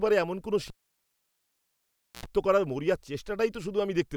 পারে এমন কোনও যুক্ত করার মরিয়া চেষ্টাটাই তো শুধু আমি দেখতে